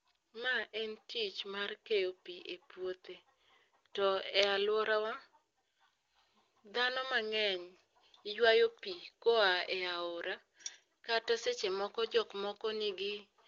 Ma en tich mar keyo pii e puothe to e aluorawa dhano mang'eny ywayo pii koa e aora kata seche moko jok moko nigi